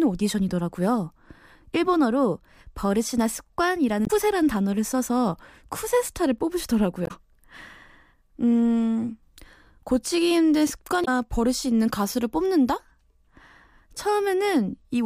오디션이더라고요. 일본어로 버릇이나 습관이라는 쿠세란 단어를 써서 쿠세스타를 뽑으시더라고요. 음, 고치기 힘든 습관이나 버릇이 있는 가수를 뽑는다? 처음에는 이